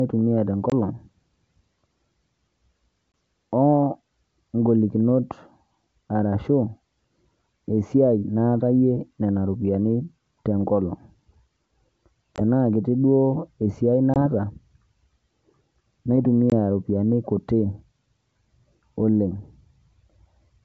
naitumia tenkolong oo ingolikinot arashuu esiai naatayie nena ropiyani tenkolong. Tenaakiti duo esiai naata naitumia iropiani kuti oleng',